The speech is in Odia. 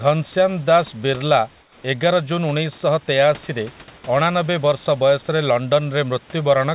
ଘନ୍‌ଶ୍ୟାମ୍ ଦାସ୍ ବିର୍ଲା ଏଗାର ଜୁନ୍ ଉଣେଇଶଶହତେୟାଶିରେ ଅଣାନବେ ବର୍ଷ ବୟସରେ ଲଣ୍ଡନରେ ମୃତ୍ୟୁବରଣ